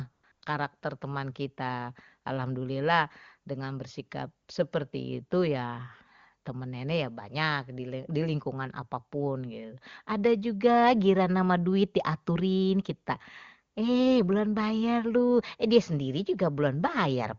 karakter teman kita alhamdulillah dengan bersikap seperti itu ya teman nenek ya banyak di lingkungan apapun gitu ada juga giliran ama duit diaturin kita eh bulan bayar lu eh dia sendiri juga bulan bayar